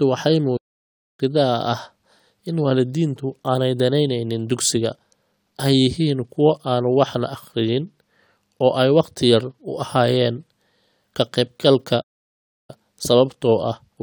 waxay fikradaha ah in waalidiintu aanay danaynaynin dugsiga, ay yihiin kuwo aan waxna akhriyin oo ay waqti yar u hayeen ka-qaybgalka sababtoo ah